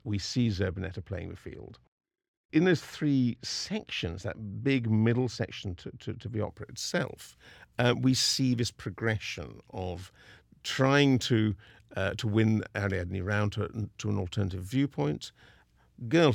We see Zerbinetta playing the field. In those three sections, that big middle section to, to, to the opera itself, uh, we see this progression of trying to, uh, to win Ariadne round to, to an alternative viewpoint, girl